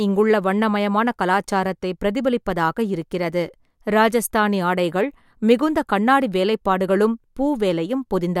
இங்குள்ள வண்ணமயமான கலாச்சாரத்தை பிரதிபலிப்பதாக இருக்கிறது, ராஜஸ்தானி ஆடைகள் மிகுந்த கண்ணாடி வேலைப்பாடுகளும் பூவேலையும் பொதிந்தவை.